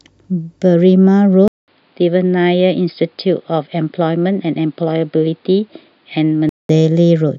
Berrima Road Devan Nair Institute of Employment and Employability and Mandalay Road